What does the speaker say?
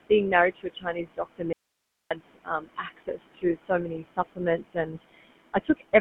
Being married to a Chinese doctor meant had um, access to so many supplements and I took